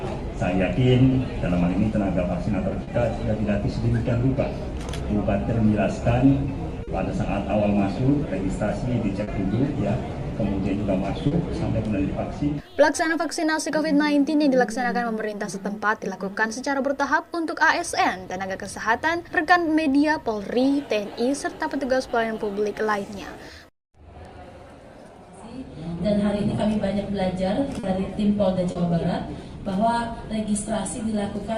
Saya yakin dalam hal ini tenaga vaksinator kita sudah dilatih sedemikian rupa. Bupati menjelaskan pada saat awal masuk registrasi dicek dulu ya kemudian juga masuk sampai kemudian divaksin. Pelaksanaan vaksinasi COVID-19 yang dilaksanakan pemerintah setempat dilakukan secara bertahap untuk ASN, tenaga kesehatan, rekan media, Polri, TNI, serta petugas pelayanan publik lainnya dan hari ini kami banyak belajar dari tim Polda Jawa Barat bahwa registrasi dilakukan